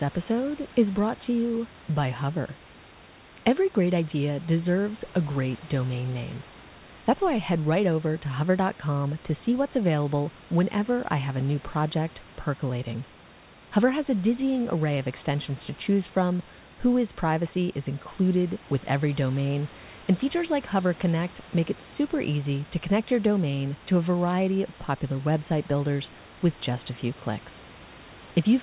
episode is brought to you by Hover. Every great idea deserves a great domain name. That's why I head right over to hover.com to see what's available whenever I have a new project percolating. Hover has a dizzying array of extensions to choose from. WHOIS privacy is included with every domain, and features like Hover Connect make it super easy to connect your domain to a variety of popular website builders with just a few clicks. If you've